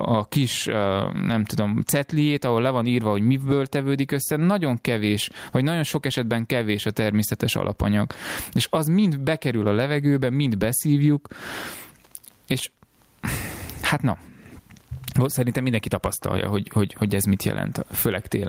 a kis, nem tudom, cetliét, ahol le van írva, hogy miből tevődik össze, nagyon kevés, vagy nagyon sok esetben kevés a természetes alapanyag. És az mind bekerül a levegőbe, mind beszívjuk, és hát na, szerintem mindenki tapasztalja, hogy, hogy, hogy ez mit jelent, főleg télen.